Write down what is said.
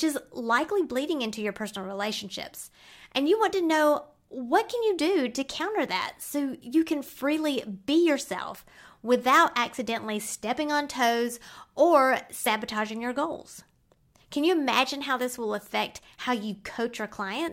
is likely bleeding into your personal relationships. And you want to know what can you do to counter that so you can freely be yourself without accidentally stepping on toes or sabotaging your goals. Can you imagine how this will affect how you coach your clients